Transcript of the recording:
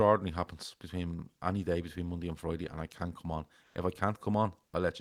extraordinary happens between any day between Monday and Friday, and I can come on. If I can't come on, I'll let